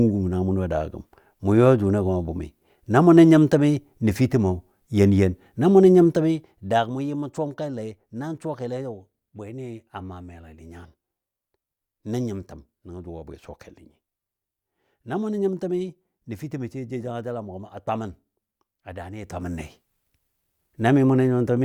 gungəm naa munɔ wo a daagɔ gəm. Mʊ yɔ yɔ jʊni gəm a bʊmi. Na mʊ nən nyimtəmi nəbfitəmo yen yen. Na mʊ nən nyimtəmi daagɔ mʊ yɨ mʊ suwam kelle, nan suwa keli yo bweni a maa melalɨ nyan, nə nyimtəm nəngɔ jʊ a bwɨ suwa kelni nyi. Na mʊ nə nyimtəmi nəbfitəmo sai jou jangajel a mʊ gəm a twamən a daani jə twamənne, na mi mʊ nən nyimtəmi